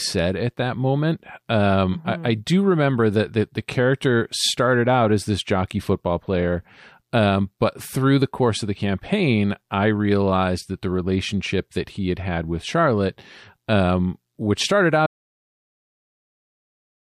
said at that moment. Um, mm-hmm. I, I, do remember that, that the character started out as this jockey football player, um, but through the course of the campaign, I realized that the relationship that he had had with Charlotte, um, which started out